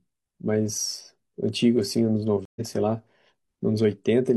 mais antigos, assim, anos 90, sei lá, anos 80,